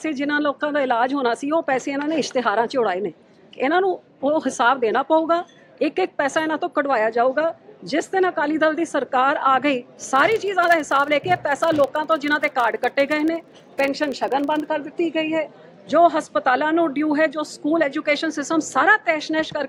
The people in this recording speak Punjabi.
ਜਿਨ੍ਹਾਂ ਲੋਕਾਂ ਦਾ ਇਲਾਜ ਹੋਣਾ ਸੀ ਉਹ ਪੈਸੇ ਇਹਨਾਂ ਨੇ ਇਸ਼ਤਿਹਾਰਾਂ 'ਚ ਉਡਾਏ ਨੇ ਇਹਨਾਂ ਨੂੰ ਉਹ ਹਿਸਾਬ ਦੇਣਾ ਪਊਗਾ ਇੱਕ ਇੱਕ ਪੈਸਾ ਇਹਨਾਂ ਤੋਂ ਕਢਵਾਇਆ ਜਾਊਗਾ ਜਿਸ ਦਿਨ ਅਕਾਲੀ ਦਲ ਦੀ ਸਰਕਾਰ ਆ ਗਈ ਸਾਰੀ ਚੀਜ਼ਾਂ ਦਾ ਹਿਸਾਬ ਲੈ ਕੇ ਪੈਸਾ ਲੋਕਾਂ ਤੋਂ ਜਿਨ੍ਹਾਂ ਦੇ ਕਾਰਡ ਕੱਟੇ ਗਏ ਨੇ ਪੈਨਸ਼ਨ ਸ਼ਗਨ ਬੰਦ ਕਰ ਦਿੱਤੀ ਗਈ ਹੈ जो हस्पता ड्यू है जो स्कूल एजुकेशन सिस्टम सारा तैश नैश करके